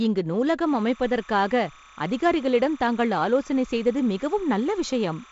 இங்கு நூலகம் அமைப்பதற்காக அதிகாரிகளிடம் தாங்கள் ஆலோசனை செய்தது மிகவும் நல்ல விஷயம்